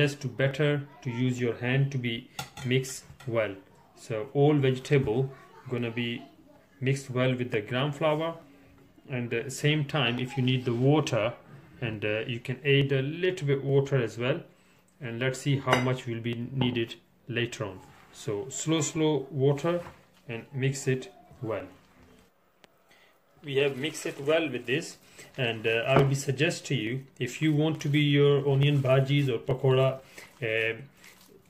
to better to use your hand to be mixed well so all vegetable gonna be mixed well with the ground flour and uh, same time if you need the water and uh, you can add a little bit water as well and let's see how much will be needed later on so slow slow water and mix it well we have mixed it well with this and uh, I will suggest to you if you want to be your onion bhajis or pakora a um, uh,